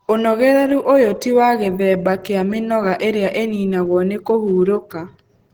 Ũnogereru ũyũ ti wa gĩthemba kĩa mĩnoga ĩrĩa ĩninagwo nĩ kũhurũka.